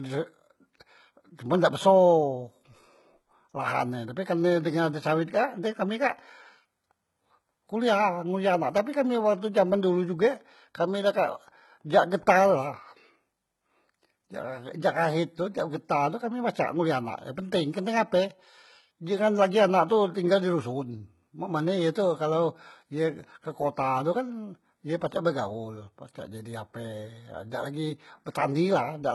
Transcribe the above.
cuman dak beso lahan e, tapi karne dengan ade sawet kak jadi kami kak kuliah, nguliah anak, tapi kami waktu jaman dulu juge, kami la kak jak getah tu lah, jak ngahet tu jak getah tu kami macak nguliah anak yang penteng, karne ngape giliran lagi anak tu tinggal di doson, mak mane ye tu kalau ye ke kota tu kan ye pacak begaol, pacak jadi ape, dak lagi betani la dak